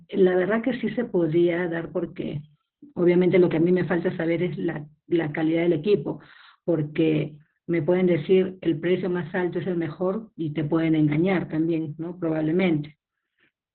la verdad que sí se podría dar porque obviamente lo que a mí me falta saber es la, la calidad del equipo, porque me pueden decir el precio más alto es el mejor y te pueden engañar también, ¿no? Probablemente.